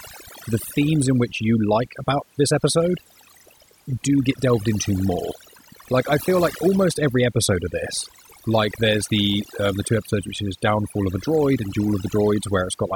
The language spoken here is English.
the themes in which you like about this episode do get delved into more. Like I feel like almost every episode of this, like there's the um, the two episodes which is Downfall of a Droid and Duel of the Droids, where it's got